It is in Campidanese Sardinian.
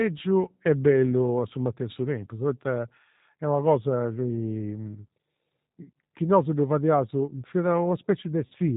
legiu e bellu a su matessi tempus, poita est una cosa chi chi nosu ddu fadiaus, fiat una specie de sfida